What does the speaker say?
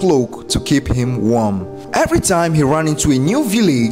cloak to keep him warm. Every time he ran into a new village,